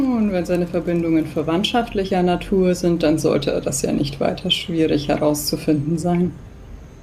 Nun, wenn seine Verbindungen verwandtschaftlicher Natur sind, dann sollte das ja nicht weiter schwierig herauszufinden sein.